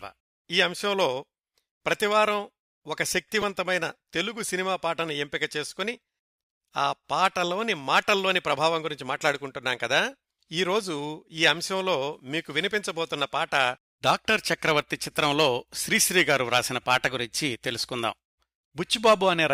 ఈ అంశంలో ప్రతివారం ఒక శక్తివంతమైన తెలుగు సినిమా పాటను ఎంపిక చేసుకుని ఆ పాటలోని మాటల్లోని ప్రభావం గురించి మాట్లాడుకుంటున్నాం కదా ఈరోజు ఈ అంశంలో మీకు వినిపించబోతున్న పాట డాక్టర్ చక్రవర్తి చిత్రంలో శ్రీశ్రీ గారు వ్రాసిన పాట గురించి తెలుసుకుందాం బుచ్చిబాబు అనే